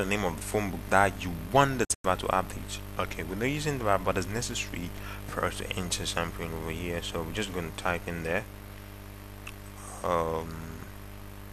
the name of the phone book that you want the server to update okay we're not using that but it's necessary for us to enter something over here so we're just going to type in there um,